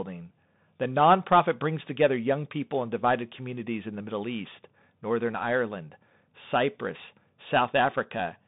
building. The nonprofit brings together young people in divided communities in the Middle East, Northern Ireland, Cyprus, South Africa,